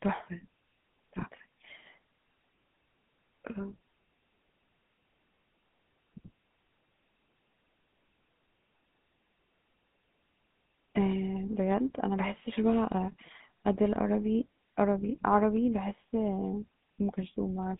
تحفة تحفة آه، آه، بجد انا بحس شبه آه، اديل عربي عربي عربي بحس آه، ام كلثوم معرفش